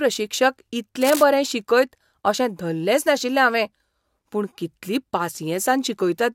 प्रशिक्षक इतलें बरें शिकयत अशें धल्लेंच नाशिल्लें हावें, पूण कितली पासियेंसान शिकयता